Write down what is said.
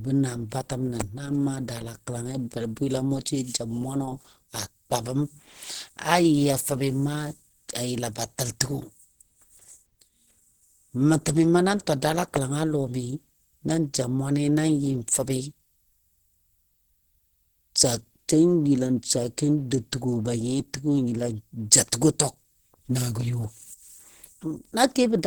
bə naam batəm nən, nan maa daala kəlangɨ bari sai bwɨlamɔ sai ja mwano a twabəm a yɨ a fəbi maa a yəla ba təl təgo. Mə təmi ma nan twa daala kəlang a lɔmi, nan ja mwanɔ nan yɨn fəbi sake sai n yəlan saken dou təgɔ ban yɨ təgo yəlan ja təgo tag nagə yo. Na kebɔ